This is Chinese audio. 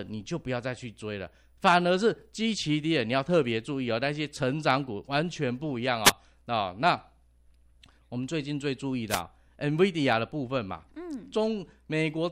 你就不要再去追了，反而是基期低的你要特别注意哦。那些成长股完全不一样哦。那那我们最近最注意的，NVIDIA 的部分嘛，嗯，中美国